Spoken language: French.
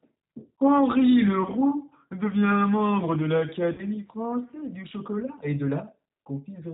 Henri Le Roux devient membre de l'Académie française du chocolat et de la confiserie.